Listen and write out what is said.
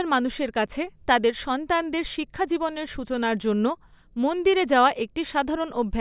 মানুষের কাছে তাদের সন্তানদের শিক্ষাজীবনের সূচনার জন্য মন্দিরে যাওয়া একটি সাধারণ অভ্যাস।